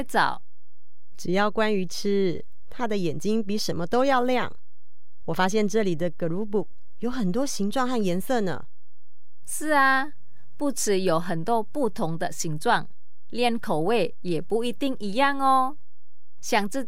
找。只要关于吃，他的眼睛比什么都要亮。我发现这里的格鲁布有很多形状和颜色呢。是啊，不吃有很多不同的形状，连口味也不一定一样哦。像这